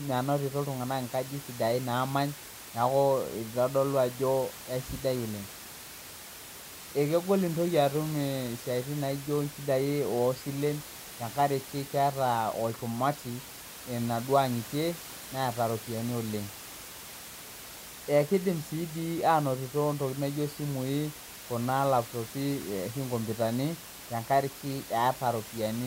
menotito iltunganak inkajijik sidain naamany, naaku eitodolu ajo esidai oleng. Ekegol intoki atum siatin naijo inchidai oosilen tengaraki keata olkumati enaduo ang'itie neata iropiani oleng. Ekeidim sii anotito ntokitin naijo simuii kuna laputoopi ashu enkompitani tengaraki eata iropiyiani